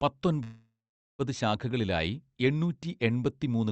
പത്തൊൻപത് ശാഖകളിലായി എണ്ണൂറ്റി എൺപത്തി മൂന്ന്